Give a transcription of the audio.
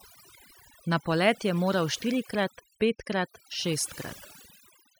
Na polet je moral štirikrat, petkrat, šestkrat.